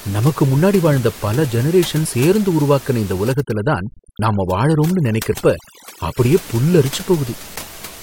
நமக்கு முன்னாடி வாழ்ந்த பல ஜெனரேஷன் சேர்ந்து உருவாக்குன இந்த உலகத்துல தான் நாம வாழறோம்னு நினைக்கறப்ப அப்படியே புல்லரிச்சு போகுது